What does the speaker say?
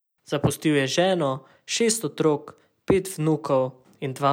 Zapustil je ženo, šest otrok, pet vnukov in dva